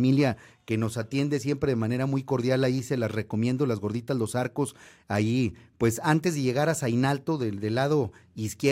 familia que nos atiende siempre de manera muy cordial. Ahí se las recomiendo, las gorditas Los Arcos, ahí. Pues antes de llegar a Zainalto, del, del lado izquierdo